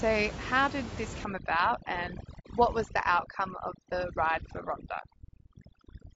So how did this come about and what was the outcome of the Ride for Rhonda?